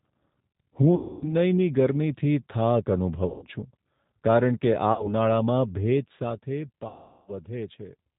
હું ચેન્નઈની ગરમીથી થાક અનુભવું છું કારણ કે આ ઉનાળામાં ભેજ સાથે વધે છે.